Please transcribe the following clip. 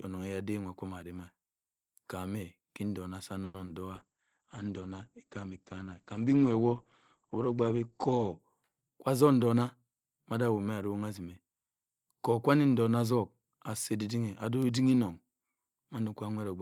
nwa kwa ade se mah. Kam ki entongh si anong ntongha and ntongha kam e kana sambe nwewo. okweri ogbak beh ku kwa asin intogha kwu asongh ntongh immadi kome irongha asimeh ku- kwu ni ntongha ayok asu-ede-denghe. Ade odniodin onongh. ma nu kwu mwee